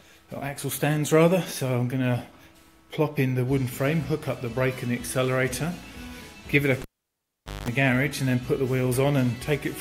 or axle stands rather, so I'm going to plop in the wooden frame, hook up the brake and the accelerator, give it a the garage and then put the wheels on and take it